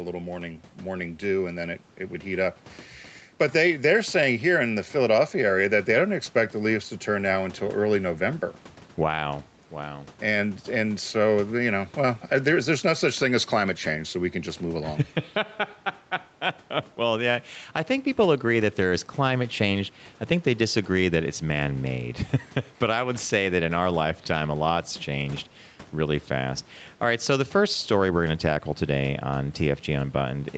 little morning morning dew and then it, it would heat up but they they're saying here in the philadelphia area that they don't expect the leaves to turn now until early november wow wow and and so you know well there's there's no such thing as climate change so we can just move along well yeah i think people agree that there is climate change i think they disagree that it's man-made but i would say that in our lifetime a lot's changed really fast. All right, so the first story we're going to tackle today on TFG Unbuttoned